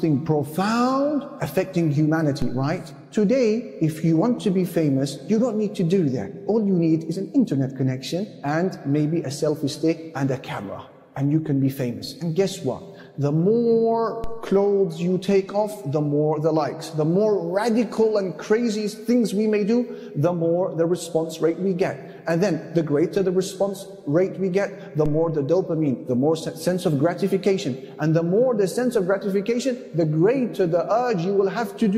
profound affecting humanity, right? Today, if you want to be famous, you don't need to do that. All you need is an internet connection and maybe a selfie stick and a camera. And you can be famous. And guess what? The more clothes you take off, the more the likes. The more radical and crazy things we may do, the more the response rate we get. And then the greater the response rate we get, the more the dopamine, the more sense of gratification. And the more the sense of gratification, the greater the urge you will have to do